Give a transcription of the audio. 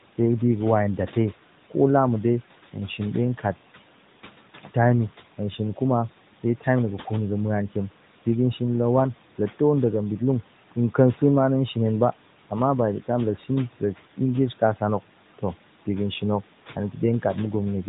ɗe bi ga̱ wan yi ndate, kolamu dai, hen shin ɗe kat time yi, hen shin kuma ɗe time na̱ ga̱ kun ni ga̱ muan tiam, bi ga̱n shin la wan, la to dagang bit lun, nƙa̱nsa̱a̱n ma tong shin hen ba, ama by the time la shin la engage kasan hok, to bi ga̱n shin nok anita̱ ɗe ƙat mu gurum na̱ ga̱